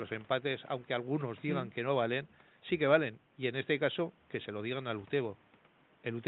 los empates, aunque algunos digan que no valen, sí que valen. Y en este caso, que se lo digan a Utebo, el